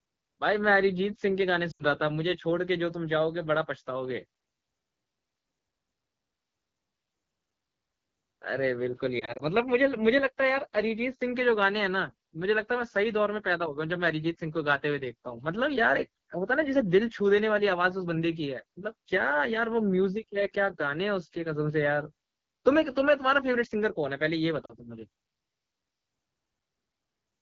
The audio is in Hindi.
भाई मैं अरिजीत सिंह के गाने सुन रहा था मुझे छोड़ के जो तुम जाओगे बड़ा पछताओगे अरे बिल्कुल यार मतलब मुझे मुझे लगता है यार अरिजीत सिंह के जो गाने हैं ना मुझे लगता है मैं सही दौर में पैदा हो गया हूं जब मैं अरिजीत सिंह को गाते हुए देखता हूँ मतलब यार एक होता है ना जैसे दिल छू देने वाली आवाज उस बंदे की है मतलब क्या यार वो म्यूजिक है क्या गाने हैं उसके कसम से यार तुम्हें तुम्हें तुम्हारा फेवरेट सिंगर कौन है पहले ये बताओ तुम मुझे